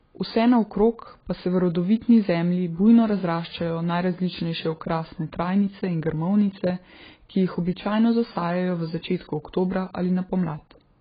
Vse naokrog pa se v rodovitni zemlji bujno razraščajo najrazličnejše okrasne trajnice in grmovnice, ki jih običajno zasajajo v začetku oktobra ali na pomlad.